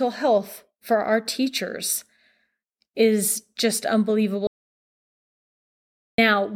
health for our teachers is just unbelievable Now,